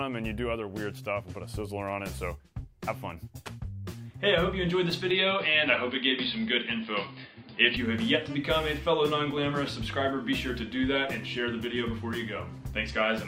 them and you do other weird stuff and put a sizzler on it. So have fun. Hey, I hope you enjoyed this video and I hope it gave you some good info. If you have yet to become a fellow non-glamorous subscriber, be sure to do that and share the video before you go. Thanks guys, and